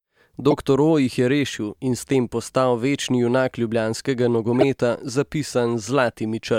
Doktor O jih je rešil in s tem postal večni junak ljubljanskega nogometa, zapisan z zlatimi